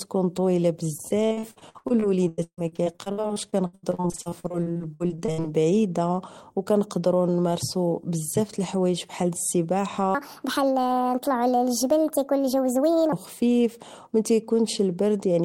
كتكون طويلة بزاف والوليدات مكيقراوش كنقدرو نسافرو لبلدان بعيدة و كنقدرو نمارسو بزاف تالحوايج بحال السباحة بحال نطلعو لجبل كيكون الجو زوين وخفيف متيكونش البرد يعني